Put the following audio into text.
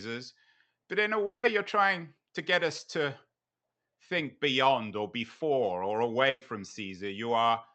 Caesars, but in a way, you're trying to get us to think beyond or before or away from Caesar. You are